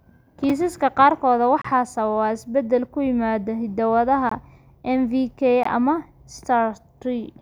Kiisaska qaarkood waxaa sababa isbeddel (isbeddel) ku yimaadda hiddo-wadaha MVK ama SART3.